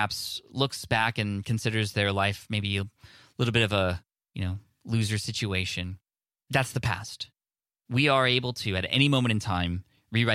perhaps looks back and considers their life maybe a little bit of a, you know, loser situation, that's the past. We are able to, at any moment in time, rewrite